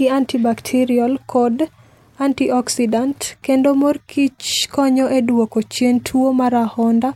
anti-bakterial kod antioxidant, kendo mor kich konyo e duoko chien tuwo mar ahonda